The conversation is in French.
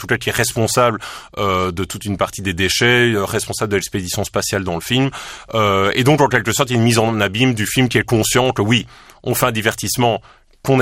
tout cas qui est responsable euh, de toute une partie des déchets, euh, responsable de l'expédition spatiale dans le film. et donc en quelque sorte, il y a une mise en abîme du film qui est conscient que oui, on fait un divertissement